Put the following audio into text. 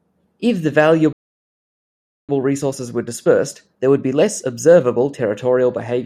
If the valuable resources were dispersed, there would be less observable territorial behaviour.